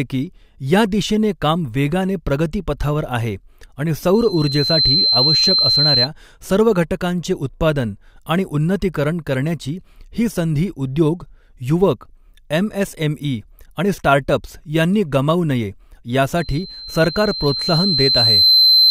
की, या दिशेने काम वेगाने प्रगतीपथावर आहे आणि सौरऊर्जेसाठी आवश्यक असणार्या सर्व घटकांचे उत्पादन आणि उन्नतीकरण करण्याची ही संधी उद्योग, युवक, एमएसएमई आणि स्टार्टअप्स यांनी गमावू नये यासाठी सरकार प्रोत्साहन देत आहे.